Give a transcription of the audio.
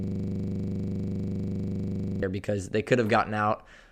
there because they could have gotten out.